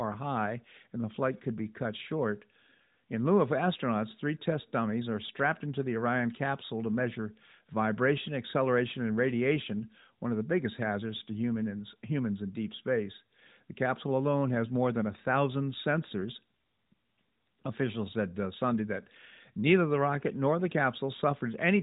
are high and the flight could be cut short. In lieu of astronauts, three test dummies are strapped into the Orion capsule to measure vibration, acceleration, and radiation, one of the biggest hazards to humans, humans in deep space. The capsule alone has more than a thousand sensors. Officials said uh, Sunday that Neither the rocket nor the capsule suffered any